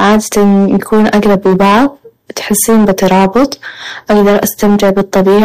عادتا يكون أقرب لبعظ تحسين بترابط أقدر أستمتع بالطبيعة